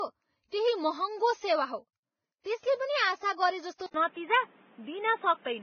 त्यही महङ्गो सेवा हो, त्यसले पनि आशा गरेजस्तो नतिजा दिन सक्तैन।